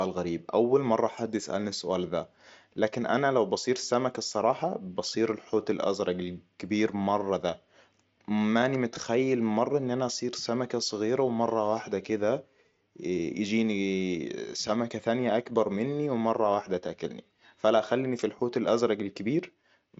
غريب اول مرة حد يسألني السؤال ذا. لكن انا لو بصيت سمك الصراحة بصير الحوت الأزرق كبير مرة ده. ماني متخيل مرة ان انا اصيد سمكة صغيرة ومرة واحدة كده. يجيني سمكة تانية اكبر مني ومرة واحدة تاكلني فلا خلني فالحوت الازرق الكبير